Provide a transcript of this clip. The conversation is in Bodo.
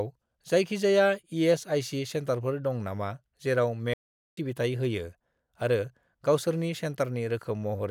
जायखिजाया इ.एस.आइ.सि. सेन्टारफोर दं नामा जेराव सिबिथाय होयो आरो गावसोरनि सेन्टारनि रोखोम महरै